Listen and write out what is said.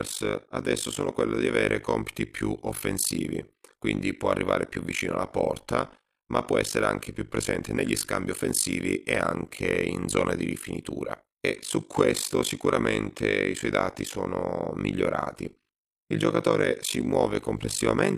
Miners adesso sono quelle di avere compiti più offensivi, quindi può arrivare più vicino alla porta, ma può essere anche più presente negli scambi offensivi e anche in zona di rifinitura e su questo sicuramente i suoi dati sono migliorati. Il giocatore si muove complessivamente